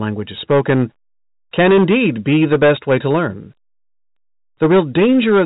language is spoken, can indeed be the best way to learn. The real danger of